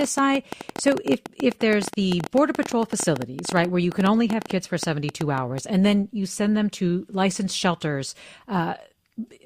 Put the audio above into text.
Desai, so if, if there's the Border Patrol facilities, right, where you can only have kids for 72 hours, and then you send them to licensed shelters, uh,